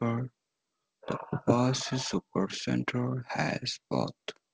the Pudsey supercentre has both.